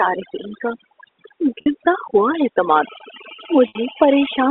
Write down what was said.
صارفین کا گرتا ہوا اعتماد مجھے پریشان